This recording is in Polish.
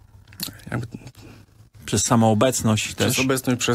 jakby przez samą obecność też. Przez obecność, przez,